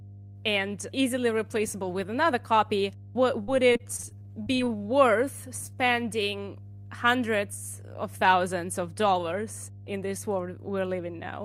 and easily replaceable with another copy, would it be worth spending hundreds of thousands of dollars in this world we're living now?